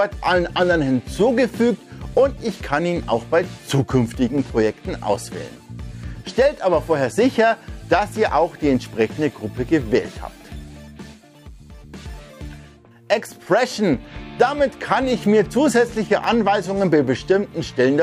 allen anderen hinzugefügt und ich kann ihn auch bei zukünftigen Projekten auswählen. Stellt aber vorher sicher, dass ihr auch die entsprechende Gruppe gewählt habt. Expression. Damit kann ich mir zusätzliche Anweisungen bei bestimmten Stellen